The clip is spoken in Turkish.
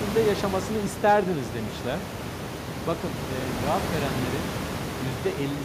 yaşamasını isterdiniz demişler. Bakın e, cevap verenlerin %50'sine